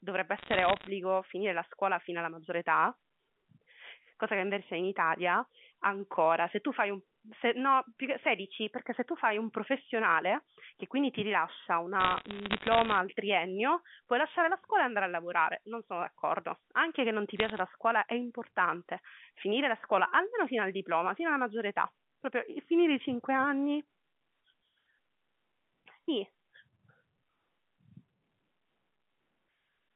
dovrebbe essere obbligo finire la scuola fino alla maggiore età, cosa che invece in Italia ancora, se tu fai un, se- no, più che 16, perché se tu fai un professionale, che quindi ti rilascia una- un diploma al triennio, puoi lasciare la scuola e andare a lavorare. Non sono d'accordo. Anche che non ti piace la scuola è importante finire la scuola, almeno fino al diploma, fino alla maggiore età. Proprio i- finire i 5 anni. Sì.